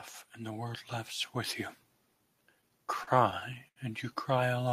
and the world laughs with you. Cry and you cry alone.